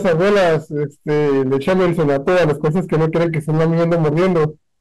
abuelas, este, le echan benzonato a las cosas que no quieren que se la lamiendo, mordiendo.